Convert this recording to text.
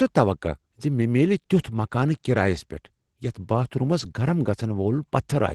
نہ توقع ز مےٚ میلہِ تیتھ مکانہ کرایس پیٹھ یتھ باتھ رومس گرم گژھن وول پتھٕر